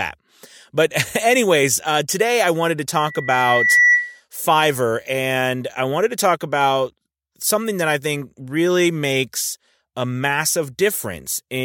bat. But anyways, uh, today I wanted to talk about Fiverr, and I wanted to talk about something that I think really makes a massive difference